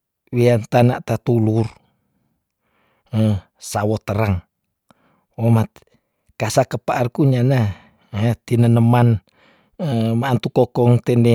wian tana tatoulour sawo terang omate kasa ke paarku nyana nge ti neneman, ma antu kokong tende